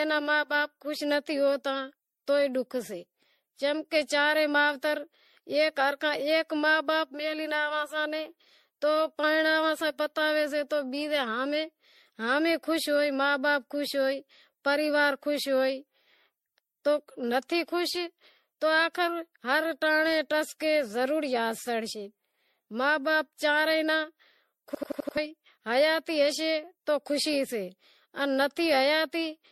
انینا ما باپ بھی خوش ناں ہوئیں تو ئے ڈوکھ سے چم کہ چار ئے مائتر ایک ما باپ میلہی آواساں تو امیں خوش ہوئے ما باپ خوش ہوئیں نتھی خوش تو ہر ٹانڑے ضرور یاد پڑسیں، حیاتی ہوسے تو خوش سے نتھی حیاتی